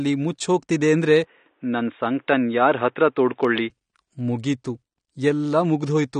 ಮುಚ್ಚೋಗ್ತಿದೇಂದ್ರೆ ನನ್ ಸಂಕ್ಟನ್ ಯಾರ್ಹತ್ರ ತೋಡ್ಕೊಳ್ಳಿ, ಮುಗೀತು, ಎಲ್ಲ ಮುಗ್ದ್ಹೋಯ್ತು.